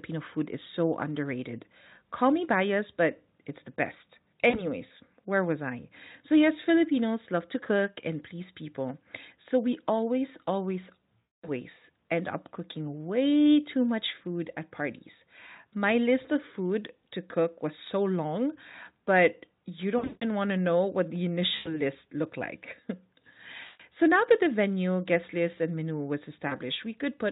food is so underrated. Call me biased, but it's the best. Anyways, where was I? So, yes, Filipinos love to cook and please people. So, we always, always, always end up cooking way too much food at parties. My list of food to cook was so long, but you don't even want to know what the initial list looked like. so now that the venue, guest list, and menu was established, we could put